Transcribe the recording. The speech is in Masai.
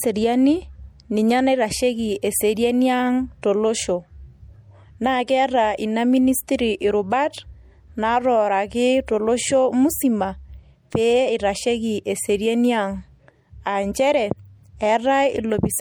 seriani, ninye naitasheki eseriani ang to losho, naa keeta ina ministry irrubat natooroki to losho musima pee eitasheki eseriani ang, aa nchere eetae ilopisaani